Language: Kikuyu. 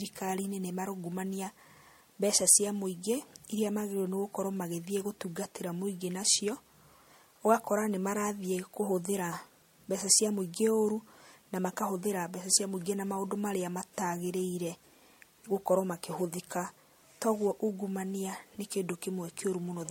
thirikari-inĩ nĩmaraungumania mbeca cia mũingĩ, iria magĩrĩirũo nĩgũkorũo magĩthiĩ gũtungatĩra mũingĩ nacio, ũgakora nĩmarathiĩ, kũhũthĩra mbeca cia mũingĩ ũru, na makahũthĩra mbeca cia mũingĩ na maũndũ marĩa matagĩrĩire gũkorũo makĩhũthĩka. Togũo ungumania nĩ kĩndũ kĩmwe kĩũru mũno